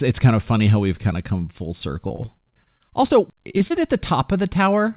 it's kind of funny how we've kind of come full circle also is it at the top of the tower